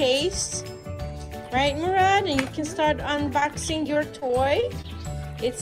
Chase. Right, Murad? And you can start unboxing your toy. It's